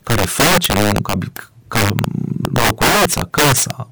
care face nu, ca, ca locuința, casa,